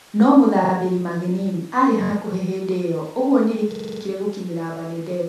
No mũthambĩri Magnini arĩ hakuhĩ hĩndĩ ĩyo ũguo nĩehĩkire gũkinyĩra Banedetto